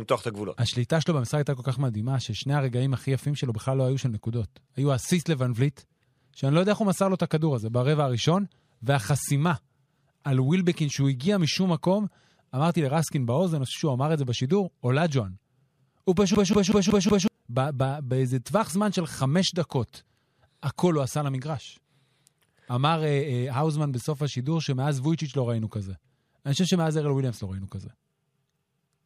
למתוח את הגבולות. השליטה שלו במשחק הייתה כל כך מדהימה, ששני הרגעים הכי יפים שלו בכלל לא היו של נקודות. היו אסיסט לוון וליט, שאני לא יודע איך הוא מסר לו את הכדור הזה, ברבע הראשון, והחסימה על ווילבקין, שהוא הגיע משום מקום, אמרתי לרסקין באוזן, אני חושב שהוא אמר את זה בשידור, אולג'ואן. הוא פשוט באיזה טווח זמן של חמש דקות, הכל הוא עשה למגרש. אמר אה, אה, האוזמן בסוף השידור שמאז וויצ'יץ' לא ראינו כזה. אני חושב שמאז ארל וויליאמס לא ראינו כזה.